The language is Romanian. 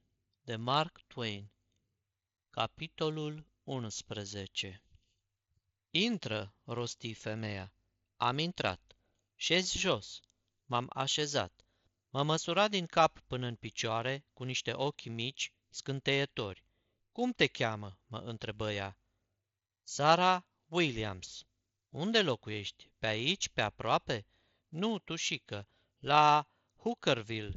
de Mark Twain Capitolul 11 Intră, rosti femeia. Am intrat. Șezi jos. M-am așezat. Mă măsura din cap până în picioare, cu niște ochi mici, scânteietori. Cum te cheamă?" mă întrebă ea. Sara Williams." Unde locuiești? Pe aici? Pe aproape?" Nu, tușică. La Hookerville,